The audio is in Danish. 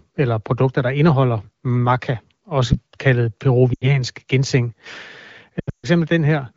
eller produkter, der indeholder Maka, også kaldet peruviansk ginseng. Øh, for eksempel den her